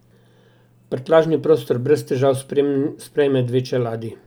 Prtljažni prostor brez težav sprejme dve čeladi.